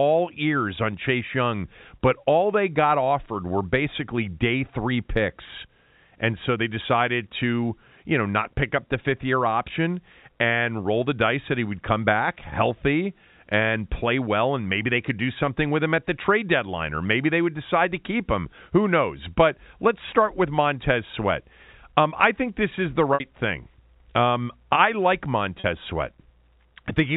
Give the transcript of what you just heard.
all ears on Chase Young, but all they got offered were basically day three picks. And so they decided to, you know, not pick up the fifth year option and roll the dice that he would come back healthy and play well, and maybe they could do something with him at the trade deadline, or maybe they would decide to keep him. Who knows? But let's start with Montez Sweat. Um, I think this is the right thing. Um, I like Montez Sweat. I think he